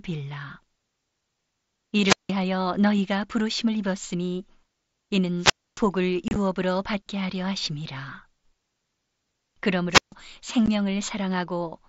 빌라 이를 위하여 너희가 부르심을 입었으니 이는 복을 유업으로 받게 하려 하심이라 그러므로 생명을 사랑하고